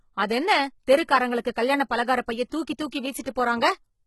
அதென்ன தெருக்காரங்களுக்கு கல்யாண பலகாரப் பைய தூக்கி தூக்கி வீசிட்டுப் போறாங்க.